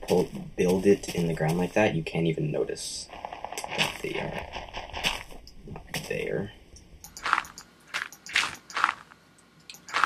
pull, build it in the ground like that, you can't even notice that they are not there.